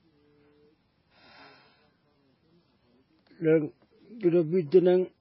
neng geniong ping teneng